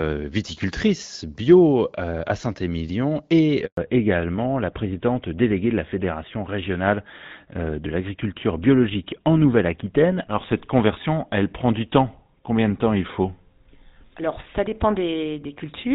viticultrice bio à Saint-Émilion et également la présidente déléguée de la Fédération régionale de l'agriculture biologique en Nouvelle-Aquitaine. Alors cette conversion, elle prend du temps. Combien de temps il faut alors, ça dépend des, cultures.